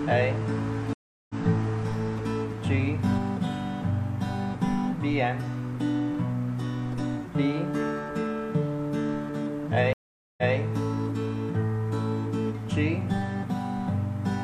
A G B M B a G